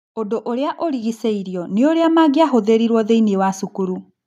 Ũndũ ũrĩa ũrigicĩirio nĩ ũrĩa mangĩahũthĩrirũo thĩinĩ wa cukuru.